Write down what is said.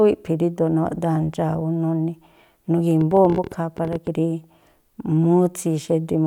ú iꞌphi̱ ríndo̱o nawáꞌdáa̱ ndxaa̱ ú, nuni̱ nugi̱mbóo̱ mbúkha̱a̱ para ke rí mutsi̱i̱ xedi̱